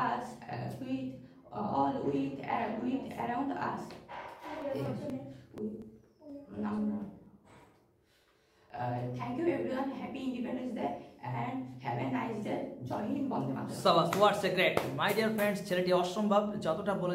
us, with all with uh, with around us. Yes. We, no, no. Uh, thank you everyone. Happy Independence Day. and have a nice day. Great my dear friends ছেলেটি অসম্ভব যতটা